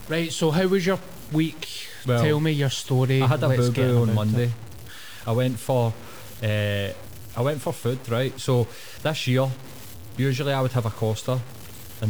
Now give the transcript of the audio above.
Right, so how was your week? Well, Tell me your story. I had a boo get boo on it. Monday. I went for uh, I went for food, right? So this year, usually I would have a Costa in